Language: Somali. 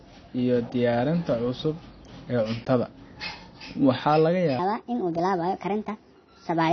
iyo diyaarinta cunto cusub. Waxaa laga yaabaa in uu bilaabayo karinta sabayad,